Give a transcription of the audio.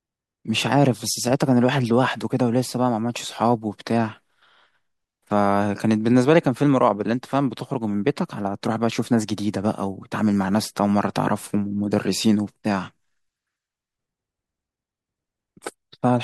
مش عارف بس ساعتها كان الواحد لوحده كده ولسه بقى ما عملش صحاب وبتاع فكانت بالنسبة لي كان فيلم رعب اللي أنت فاهم بتخرج من بيتك على تروح بقى تشوف ناس جديدة بقى وتتعامل مع ناس أنت أول مرة تعرفهم ومدرسين وبتاع